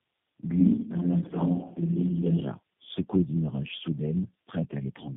Lui, un instant, le dévisagea, secoué d'une rage soudaine, prêt à l'étrangler.